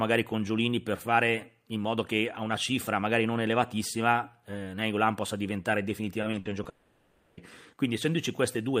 magari con Giulini per fare in modo che a una cifra magari non elevatissima eh, Nainggolan possa diventare definitivamente un giocatore Quindi essendoci queste 2,